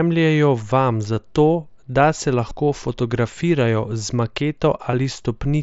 jemljejo vam zato, da se lahko fotografirajo z maketo ali stopnicami?